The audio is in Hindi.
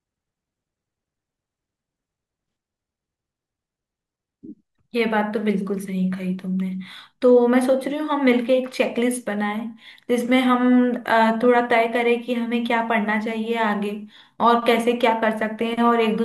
ये बात तो बिल्कुल सही कही तुमने तो मैं सोच रही हूँ हम मिलके एक चेकलिस्ट बनाएं जिसमें हम अ, थोड़ा तय करें कि हमें क्या पढ़ना चाहिए आगे और कैसे क्या कर सकते हैं और एक